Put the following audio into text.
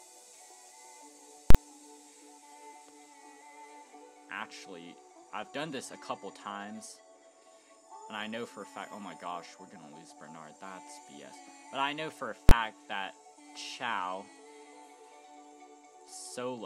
actually, I've done this a couple times, and I know for a fact, oh my gosh, we're going to lose Bernard. That's BS. But I know for a fact that Chow solos